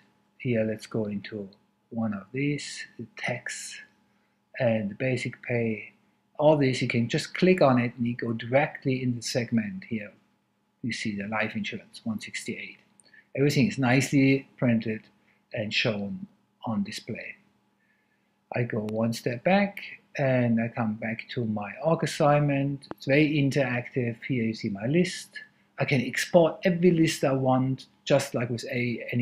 here let's go into one of these, the tax and the basic pay, all these you can just click on it and you go directly in the segment here. You see the life insurance 168. Everything is nicely printed and shown on display. I go one step back and I come back to my org assignment. It's very interactive. Here you see my list. I can export every list I want, just like with a,